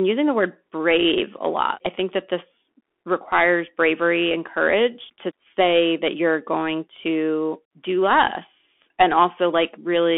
using the word brave a lot. I think that this requires bravery and courage to say that you're going to do less and also like really